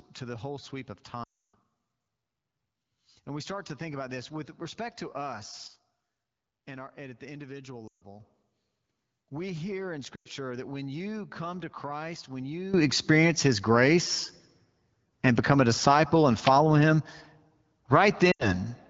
to the whole sweep of time. And we start to think about this with respect to us and, our, and at the individual level. We hear in Scripture that when you come to Christ, when you experience His grace and become a disciple and follow Him, Right then,